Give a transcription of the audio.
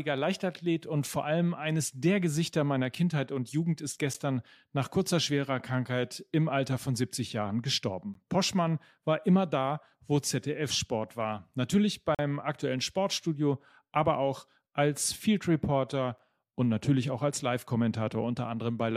Leichtathlet und vor allem eines der Gesichter meiner Kindheit und Jugend, ist gestern nach kurzer schwerer Krankheit im Alter von 70 Jahren gestorben. Poschmann war immer da, wo ZDF Sport war. Natürlich beim aktuellen Sportstudio, aber auch als Field Reporter und natürlich auch als Live-Kommentator, unter anderem bei